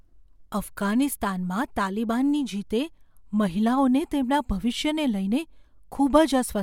અફઘાનિસ્તાનમાં તાલિબાનની જીતે મહિલાઓને તેમના ભવિષ્યને લઈને ખૂબ જ